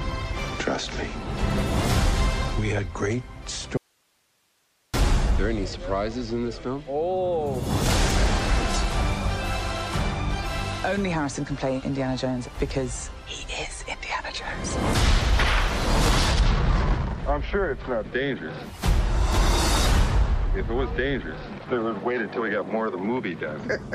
Trust me. We had great stories Are there any surprises in this film? Oh. Only Harrison can play Indiana Jones because he is Indiana Jones. I'm sure it's not dangerous. If it was dangerous, they would have waited till we got more of the movie done.